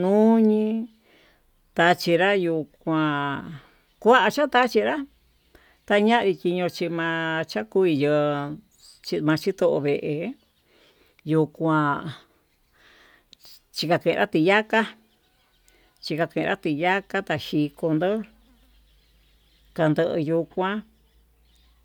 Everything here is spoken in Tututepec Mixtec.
nuñi, tachinra yuu kuan kuatacha tachenrá tañavi chinuu chimachá kuiyo chamachito vee yo'o kuan chikakenra tiyaká chikakenra tiyaka taxhinkonró, kandoyu kuan